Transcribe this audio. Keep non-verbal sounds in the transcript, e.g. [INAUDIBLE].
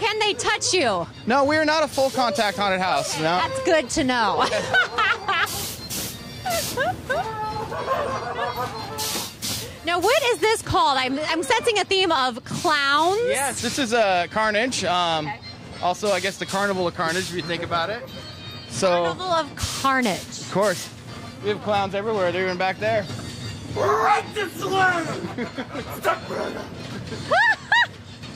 can they touch you? No, we are not a full contact haunted house. No. That's good to know. [LAUGHS] now, what is this called? I'm, I'm sensing a theme of clowns. Yes, this is a uh, Carnage. Um, okay. Also, I guess the Carnival of Carnage, if you think about it. So Carnival of Carnage. Of course. We have clowns everywhere, They're even back there. Right this [LAUGHS] way! Stop